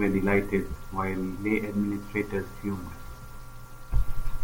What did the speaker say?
were delighted, while lay administrators fumed.